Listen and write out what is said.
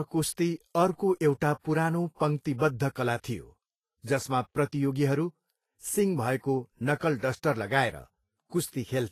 कुस्ती अर्को एउटा पुरानो पङ्क्तिबद्ध कला थियो जसमा प्रतियोगीहरू सिङ भएको नकलडस्टर लगाएर कुस्ती खेल्थे।